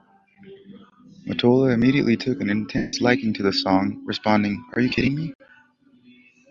Mottola immediately took an intense liking to the song, responding, Are you kidding me?